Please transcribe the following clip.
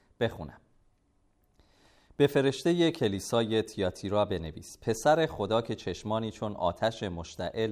بخونم به فرشته کلیسای تیاتیرا بنویس پسر خدا که چشمانی چون آتش مشتعل